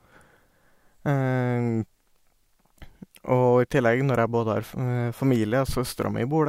Og i tillegg når jeg både har f familie, og søstera mi bor